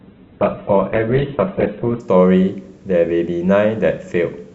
but for every successful story there may be nine that failed